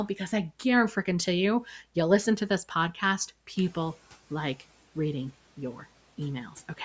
because I guarantee you, you listen to this podcast, people like reading your emails.